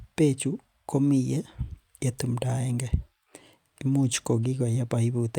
bechu komii yetumndoenge imuch kokikoye poiput